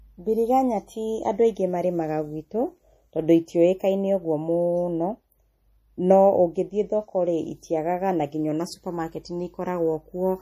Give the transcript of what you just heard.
Biriganya ti andũ aingĩ marĩmaga gwitu tondũ itiũikaine ũguo mũno, no ũgĩthie thoko rĩ, itiagaga na nginya supermarket nĩ ĩkoragwo kũo